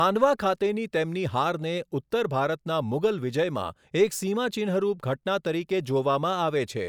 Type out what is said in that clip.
ખાનવા ખાતેની તેમની હારને ઉત્તર ભારતના મુઘલ વિજયમાં એક સીમાચિહ્નરૂપ ઘટના તરીકે જોવામાં આવે છે.